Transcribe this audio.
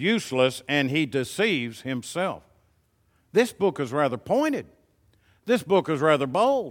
useless and he deceives himself. This book is rather pointed. This book is rather bold.